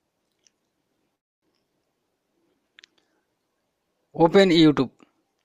open YouTube